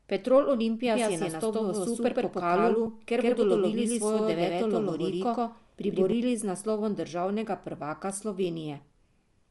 Petrol Olimpija si je nastop v superpokalu, kjer bodo lovilo svojo deveto lovoriko, priborili z naslovom državnega prvaka Slovenije.